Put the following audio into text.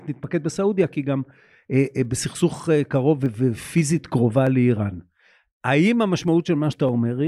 נתמקד בסעודיה, כי גם אה, אה, בסכסוך אה, קרוב ופיזית קרובה לאיראן. האם המשמעות של מה שאתה אומר